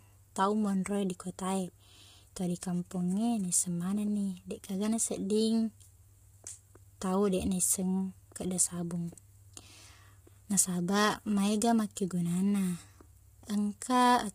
tau monro e di kota e ato di kampong e nisseng maneng ni deqgagana sedding tau deqnisseng kekda sabung nasaba maega makkegunanna engka